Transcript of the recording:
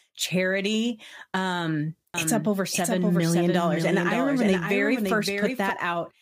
charity. Um, it's up over $7 million. And I remember when they very first put that out,